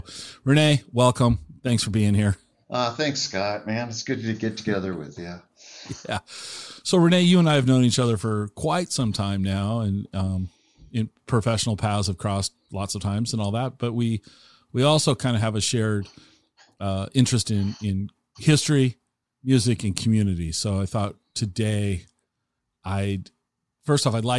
Renee, welcome. Thanks for being here. Uh, thanks, Scott, man. It's good to get together with you. yeah. So Renee, you and I have known each other for quite some time now, and um, in professional paths have crossed lots of times and all that. But we we also kind of have a shared uh, interest in in history, music, and community. So I thought today, I'd first off, I'd like